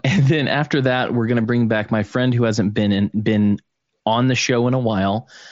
and then after that, we're going to bring back my friend who hasn't been in, been on the show in a while